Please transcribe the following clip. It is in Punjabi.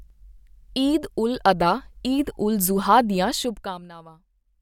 ਈਦ ਉਲ ਅਧਹਾ ਈਦ ਉਲ ਜ਼ੁਹਾ ਦੀਆਂ ਸ਼ੁਭਕਾਮਨਾਵਾਂ।